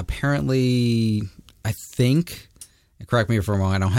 apparently I think correct me if I'm wrong, I don't